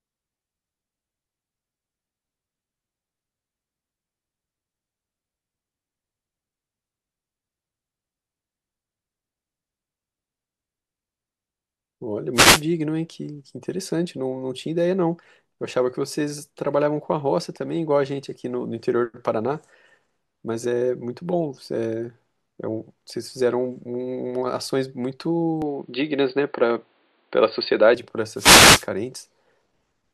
Olha, muito digno, hein? Que, que interessante, não, não tinha ideia, não. Eu achava que vocês trabalhavam com a roça também, igual a gente aqui no, no interior do Paraná, mas é muito bom. É, é um- vocês fizeram um- um- um, ações muito dignas, né, para pela sociedade, por essas famílias carentes.